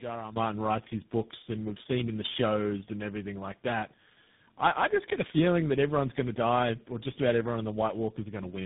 R. R. Martin writes his books, and we've seen in the shows and everything like that. I, I just get a feeling that everyone's going to die, or just about everyone, and the White Walkers are going to win.